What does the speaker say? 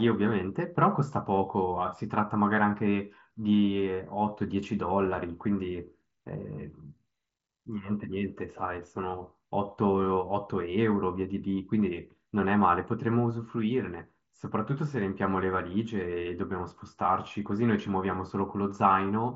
ovviamente, però costa poco, ah, si tratta magari anche di 8-10 dollari, quindi eh, niente, niente, sai, sono 8, 8 euro, via di lì, quindi non è male, potremmo usufruirne, soprattutto se riempiamo le valigie e dobbiamo spostarci, così noi ci muoviamo solo con lo zaino